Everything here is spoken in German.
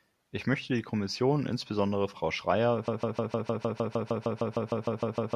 Ich möchte die Kommission, insbesondere Frau Schreyer, für